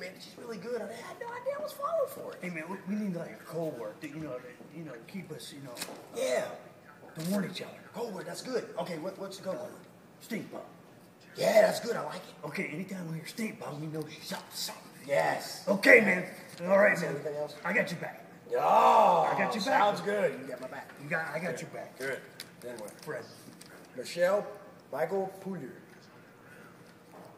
man, she's really good. I, had no idea I was falling for it. Hey man, we, we need like co-work, to, you know, to, you know, keep us, you know. Yeah. To warn each other. co that's good. Okay, what, what's the co-work? Stink bug. Yeah, that's good. I like it. Okay, anytime we hear stink bug, we know she's up to something. Yes. Okay, man. All right, man. Anything else? I got your back. Oh, I got you back. Sounds good. You got my back. You got, I got good. you back. Good. Then what? Fred. Michelle Michael Pullier.